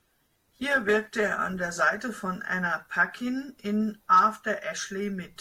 Hier wirkte er an der Seite von Anna Paquin in "After Ashley" mit.